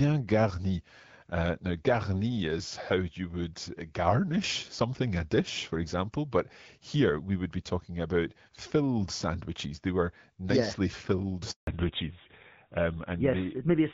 garnis. Uh, now, garni is how you would garnish something, a dish, for example, but here we would be talking about filled sandwiches. They were nicely yeah. filled sandwiches. Um, and yes, they, maybe it's